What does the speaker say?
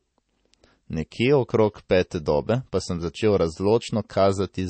Nekje okrog pete dobe pa sem začel razločno kazati